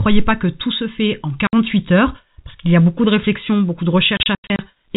croyez pas que tout se fait en 48 heures, parce qu'il y a beaucoup de réflexions, beaucoup de recherches à faire et